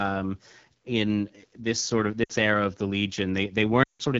um, in this sort of this era of the Legion, they they weren't sort